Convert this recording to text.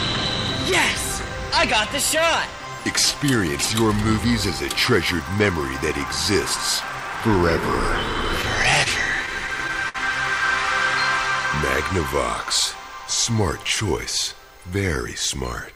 Yes! I got the shot! Experience your movies as a treasured memory that exists forever. Magnavox. Smart choice. Very smart.